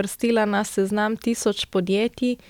uvrstila na seznam tisoč podjetij,